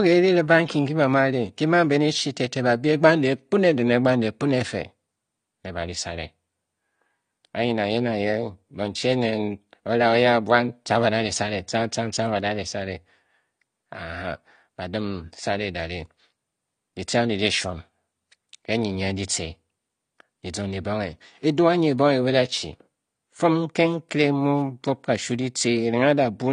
ke-e riribe anki nki ba mu a ri ki man ben echi tete ba byi egbang dehkpo ne din egbang dehkpo ne efe ne ba ri sare, anyi nang ye nang ye bonchi enen da ri sare tca tca tcang ba da ri sare ba dim sare e da ri ditce andi di-shuom e nnyi nyeng ditce dizong dibonghe, edu anyi ebonghe ke bida chi fum nke nke re mu mbuob kashu ditce erenghe a da bwung